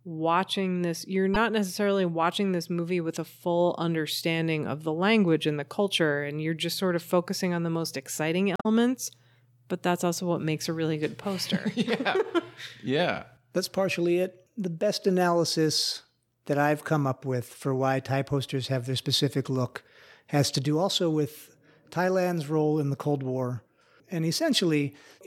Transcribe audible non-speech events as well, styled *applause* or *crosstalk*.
watching this, you're not necessarily watching this movie with a full understanding of the language and the culture, and you're just sort of focusing on the most exciting elements. But that's also what makes a really good poster. *laughs* yeah. *laughs* Yeah. That's partially it. The best analysis that I've come up with for why Thai posters have their specific look has to do also with Thailand's role in the Cold War. And essentially,